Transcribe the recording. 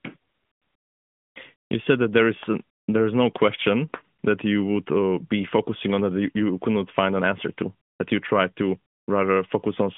you said that there is there is no question that you would uh, be focusing on that you could not find an answer to. That you try to rather focus on